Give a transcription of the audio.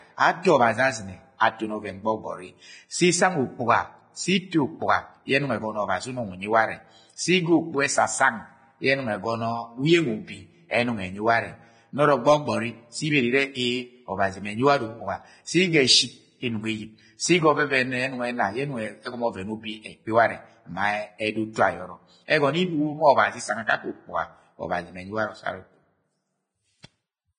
Ato Ọbazi asɨnẹ atoni ọvẹn gbọgbọri. Se isang ukpuga, se ito ukpuga uẹ ẹnong ẹgọnọ Ọbazi unyi ware. Si igbai ukpuga yẹ ẹnọng ẹgọnọ uyeng ubi ẹnong enyi ware. Nọrọ gbọgbọri se ibare ire e e Ọbazi mu unyi warẹ ukpuga sẹ iga shɨp ẹnọng eyip sẹ ga ọvẹvẹn ẹnọng ena ye enong ẹgomọ ọvẹn ubi ẹkpi warẹ ma ẹda utu ayọrọ. Egọnọ yẹ inugo ma Ọbazi isana akake ukpuga, Ọbazi mu unyi ware usara utu.